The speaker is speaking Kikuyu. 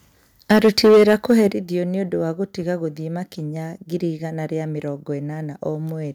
Aruti Wĩra Kũherithio nĩ Ũndũ wa Gũtiga Gũthiĩ Makinya ngiri igana rĩa mĩrongo ĩnana o Mweri